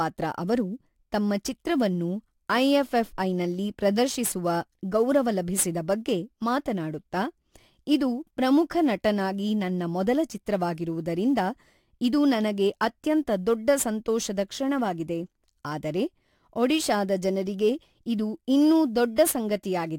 ಅವರು ತಮ್ಮ ಚಿತ್ರವನ್ನು ಐಎಫ್ಎಫ್ಐನಲ್ಲಿ ಪ್ರದರ್ಶಿಸುವ ಗೌರವ ಲಭಿಸಿದ ಬಗ್ಗೆ ಮಾತನಾಡುತ್ತಾ, ಇದು ಪ್ರಮುಖ ನಟನಾಗಿ ನನ್ನ ಮೊದಲ ಚಿತ್ರವಾಗಿರುವುದರಿಂದ ಇದು ನನಗೆ ಅತ್ಯಂತ ದೊಡ್ಡ ಸಂತೋಷದ ಕ್ಷಣವಾಗಿದೆ, ಆದರೆ ಒಡಿಶಾದ ಜನರಿಗೆ ಇದು ಇನ್ನೂ ದೊಡ್ಡ ಸಂಗತಿಯಾಗಿದೆ,